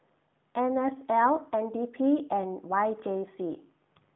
N S L N D P and Y J C